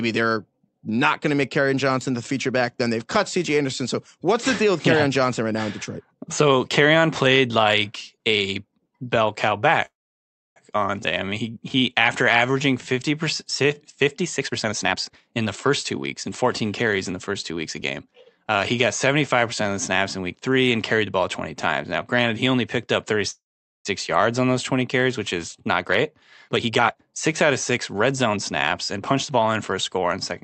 they're not going to make Kerryon Johnson the feature back. Then they've cut CJ Anderson. So what's the deal with Kerryon yeah. Johnson right now in Detroit? So Kerryon played like a bell cow back on Sunday. I mean, he, he after averaging 50 56% of snaps in the first two weeks and 14 carries in the first two weeks a game, uh, he got 75% of the snaps in week three and carried the ball 20 times. Now, granted, he only picked up 36 yards on those 20 carries, which is not great, but he got six out of six red zone snaps and punched the ball in for a score in the second